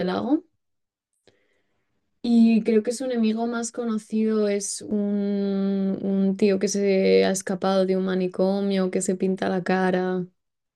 Y creo que su enemigo más conocido es un, un tío que se ha escapado de un manicomio, que se pinta la cara.